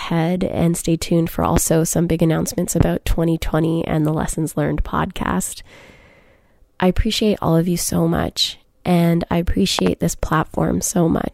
ahead. And stay tuned for also some big announcements about 2020 and the Lessons Learned podcast. I appreciate all of you so much. And I appreciate this platform so much.